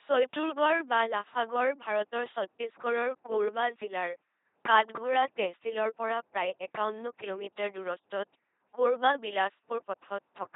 চৈতুৰগড় বা লাফাগড় ভাৰতৰ ছত্তীশগড়ৰ কোৰবা জিলাৰ কাটঘোৰা টেহচিলৰ পৰা প্ৰায় একাৱন্ন কিলোমিটাৰ দূৰত্বত কোৰবা বিলাসপুৰ পথত থকা